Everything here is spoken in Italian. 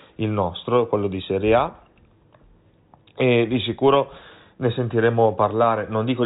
il nostro, quello di Serie A e di sicuro ne sentiremo parlare, non dico